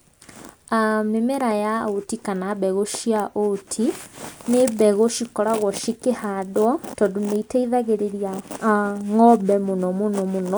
Mĩmera ya oat kana mbegũ cia oat nĩ mbegũ cikoragwo cikĩhandwo, tondũ nĩ iteithagĩrĩria ng'ombe mũno mũno